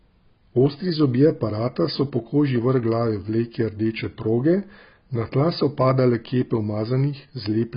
Ostri zobje aparata so po koži vrh glave vleki rdeče proge, na tla so padale kepe umazanih,